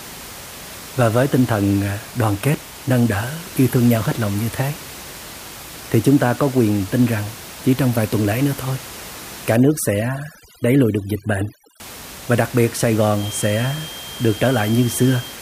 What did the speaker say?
Và với tinh thần à, đoàn kết, nâng đỡ, yêu thương nhau hết lòng như thế, thì chúng ta có quyền tin rằng chỉ trong vài tuần lễ nữa thôi, cả nước sẽ đẩy lùi được dịch bệnh. Và đặc biệt Sài Gòn sẽ được trở lại như xưa,